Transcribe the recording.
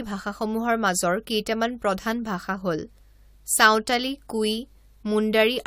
ভাষাসমূহৰ মাজৰ কেইটামান প্ৰধান ভাষা হ'ল চাঁওতালি, কুই, মুণ্ডাৰী